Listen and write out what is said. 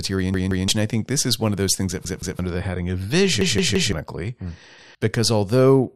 Presbyterian Church. And I think this is one of those things that falls under the heading of vision, ironically, mm. because although